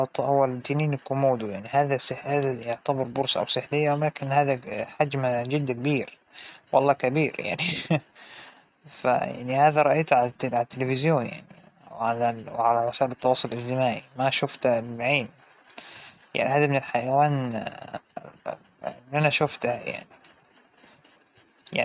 هذا